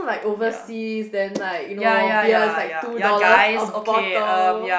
like overseas then like you know beer is like two dollar a bottle